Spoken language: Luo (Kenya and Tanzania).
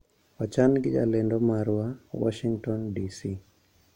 Ochan gi jalendo marwa, Washington, DC.